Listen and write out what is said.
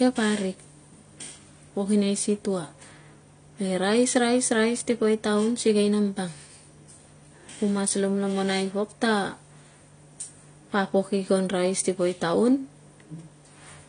ke parik pok i nei sitaua rice si po taun nam bang ku mas lomlomonai pok ta papok i kon rice ti poi taun